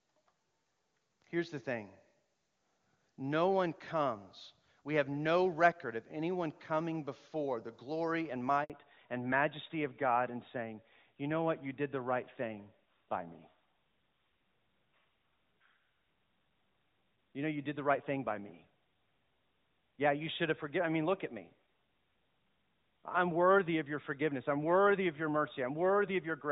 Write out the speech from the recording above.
Here's the thing no one comes. We have no record of anyone coming before the glory and might and majesty of God and saying, You know what? You did the right thing by me. You know, you did the right thing by me. Yeah, you should have forgiven. I mean, look at me. I'm worthy of your forgiveness. I'm worthy of your mercy. I'm worthy of your